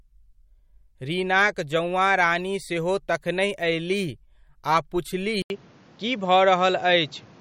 रीनाक जौआँ रानी सेहो तखनहि अयलीह, आ पुछलीह की भऽ रहल अछि?